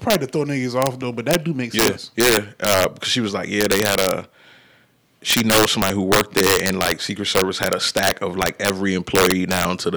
probably to throw niggas off though, but that do make yeah, sense. yeah, uh, because she was like, yeah, they had a. She knows somebody who worked there, and like Secret Service had a stack of like every employee down to